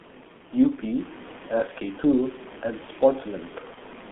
Yupi S K two and Sportslink